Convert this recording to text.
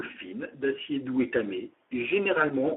fine d'acier doux étamée, généralement